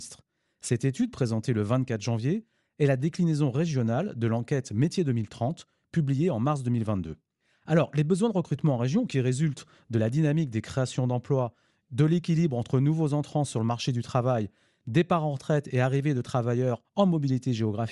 ministre. Cette étude, présentée le 24 janvier, est la déclinaison régionale de l'enquête Métier 2030, publiée en mars 2022. Alors, les besoins de recrutement en région qui résultent de la dynamique des créations d'emplois, de l'équilibre entre nouveaux entrants sur le marché du travail départ en retraite et arrivée de travailleurs en mobilité géographique,